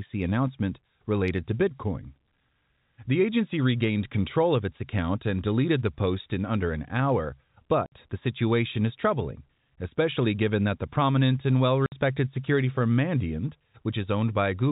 SEC announcement related to Bitcoin. The agency regained control of its account and deleted the post in under an hour, but the situation is troubling, especially given that the prominent and well respected security firm Mandiant, which is owned by